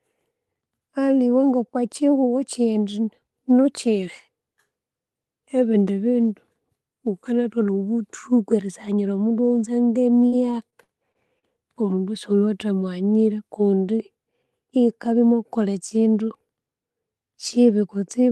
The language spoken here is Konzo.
aliwe ngwakwo ekyihuho chiindi nuu chiiri. Ebindu bindu ghukanatwala obuthuku erisaghanyira omundu wanghunza nge'emyaka, omundu isighuli watha mughaniyra kundi inakabya mwakukholha ekindu chiibi kutsibu